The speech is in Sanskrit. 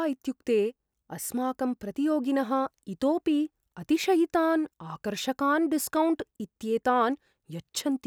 इत्युक्ते अस्माकं प्रतियोगिनः इतोपि अतिशयितान् आकर्षकान् डिस्कौण्ट् इत्येतान् यच्छन्ति